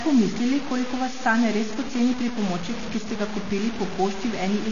pomislili, koliko vas stane res poceni pripomoček, ki ste ga kupili po pošti v eni